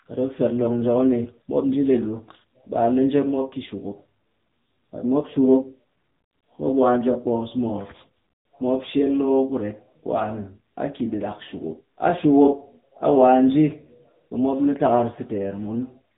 Kat mop shwat long njia ku ni, mop nji le lu. Ɓe a le njep mop ki shukup. Kat mop shukup, mop waa njia poos moor. Ɓe mop shel loo kuret. Kwaan, a ki ɗi ɗak shukup. A shukup, a wa a nji, ɓe mop ni takar so teer mun.